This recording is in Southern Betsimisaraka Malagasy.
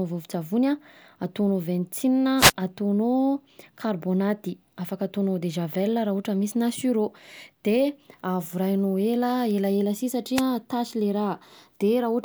vovo-tsavony an, ataonao ventsin an, ataonao carbonaty afaka ataonao eau de javel raha ohatra misy na sur'eau, de vorahinao ela, elaela si satria tasy le raha, de raha ohatra